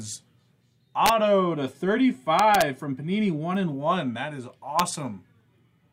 auto to 35 from Panini 1 and 1. That is awesome.